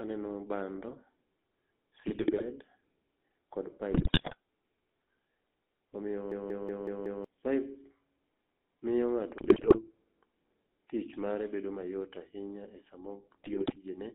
aneno bando, seedbed, kod pipes. Omiyo paip miyo ng'ato bedo tich mare bedo ma yot ahinya e samo tiyo tije ne.